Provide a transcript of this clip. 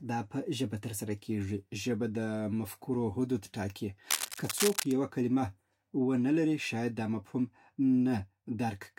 دا په ژبه ترسره کېږي. ژبه د مفکورو حدود ټاکي. که څوک یوه کلمه ونه لري، شاید دا مفهوم نه درک